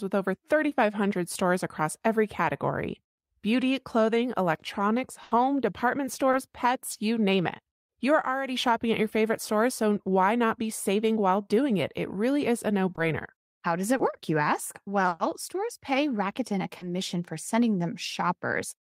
with over 3,500 stores across every category beauty, clothing, electronics, home, department stores, pets, you name it. You're already shopping at your favorite stores, so why not be saving while doing it? It really is a no brainer. How does it work, you ask? Well, stores pay Rakuten a commission for sending them shoppers,